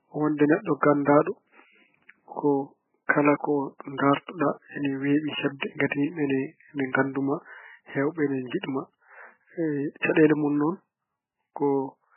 wonde neɗɗo ganndaaɗo ko kala ko ndaartuɗa ine weeɓi heɓde. Ngati yimɓe ine nganndu ma. Heewɓe ina njiɗ ma. Caɗeele mun noon ko